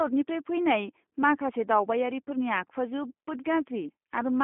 भारतनिफ्राय फैनाय माखासे दावबायारिफोरनि आखुआ जोबोद गाज्रि आरो